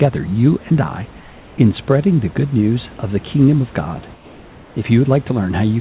together, you and I, in spreading the good news of the kingdom of God. If you would like to learn how you